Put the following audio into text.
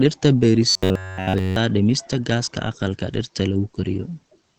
Dhirta beerista waxay caawisaa dhimista gaaska aqalka dhirta lagu koriyo.